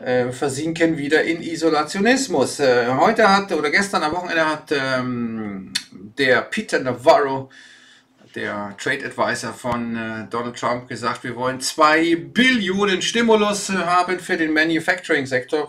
äh, versinken wieder in Isolationismus. heute hat, oder gestern am Wochenende hat ähm, der Peter Navarro der Trade Advisor von äh, Donald Trump gesagt, wir wollen 2 Billionen Stimulus äh, haben für den Manufacturing-Sektor.